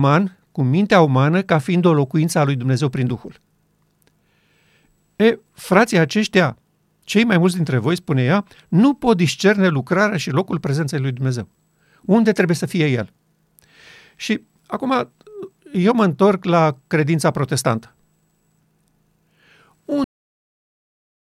uman, cu mintea umană, ca fiind o locuință a lui Dumnezeu prin Duhul. E, frații aceștia, cei mai mulți dintre voi, spune ea, nu pot discerne lucrarea și locul prezenței lui Dumnezeu unde trebuie să fie el. Și acum eu mă întorc la credința protestantă. Unde